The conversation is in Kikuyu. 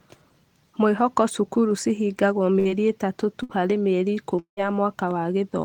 Mwĩhoko-Cukuru cihingagwo mĩeri ĩtatũ tu harĩ mĩeri ikumi ya mwaka wa gĩthomo.